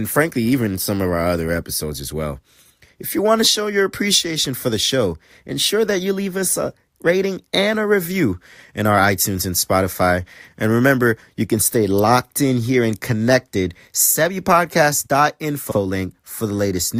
frankly even some of our other episodes as well. If you want to show your appreciation for the show, ensure that you leave us a rating and a review in our iTunes and Spotify. And remember, you can stay locked in here and connected. SebiPodcast.info link for the latest